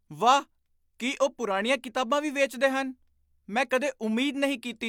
ਵਾਹ! ਕੀ ਉਹ ਪੁਰਾਣੀਆਂ ਕਿਤਾਬਾਂ ਵੀ ਵੇਚਦੇ ਹਨ? ਮੈਂ ਕਦੇ ਉਮੀਦ ਨਹੀਂ ਕੀਤੀ